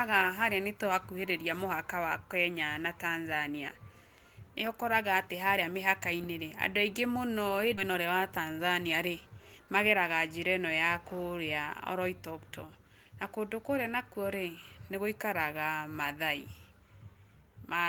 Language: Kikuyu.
harĩa nĩ twakuhĩrĩria mũhaka wa Kenya na Tanzania, nĩ ũkoraga atĩ harĩa mĩhaka-inĩ andũ aingĩ mũno hĩndĩ mwena ũrĩa wa Tanzania-rĩ, mageraga njĩra ĩno ya kũrĩa oloitoktok, na kũndũ kũrĩa nakuo-rĩ nĩ gũikaraga Mathai,